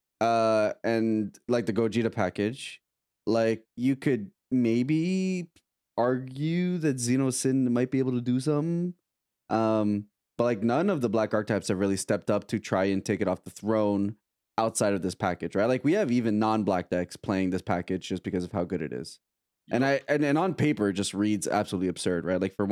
uh and like the Gogeta package, like you could maybe argue that Xenosin might be able to do something. Um, but like none of the black archetypes have really stepped up to try and take it off the throne outside of this package, right? Like we have even non-black decks playing this package just because of how good it is. And I and, and on paper just reads absolutely absurd, right? Like for